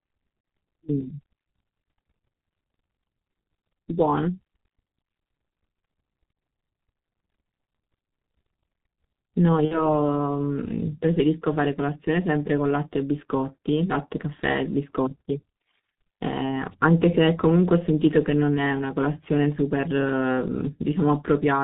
Mm. Buono. No, io mm, preferisco fare colazione sempre con latte e biscotti, latte, caffè e biscotti. Eh, anche se comunque ho sentito che non è una colazione super, eh, diciamo, appropriata,